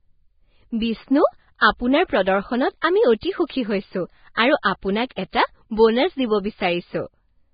বিষ্ণু, আপোনাৰ প্ৰদৰ্শনত আমি অতি সুখী হৈছো আৰু আপোনাক এটা বোনাছ দিব বিচাৰিছোঁ।